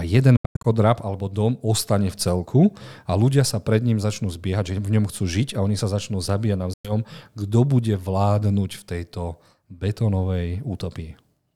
jeden mrakodrap alebo dom ostane v celku a ľudia sa pred ním začnú zbiehať, že v ňom chcú žiť a oni sa začnú zabíjať navzájom, kto bude vládnuť v tejto betonovej utopii.